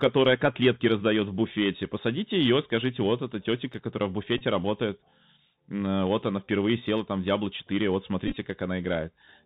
которая котлетки раздает в буфете, посадите ее, скажите, вот эта тетенька, которая в буфете работает. Э, вот она впервые села там в Diablo 4, вот смотрите, как она играет.